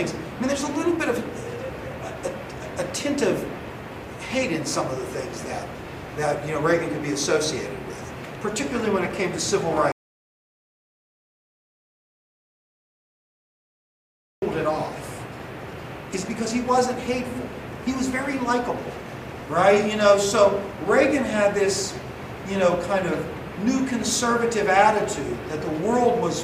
I mean, there's a little bit of a tint of hate in some of the things that, that you know, Reagan could be associated with, particularly when it came to civil rights pulled it off is because he wasn't hateful. He was very likable, right? You know, so Reagan had this, you know, kind of new conservative attitude that the world was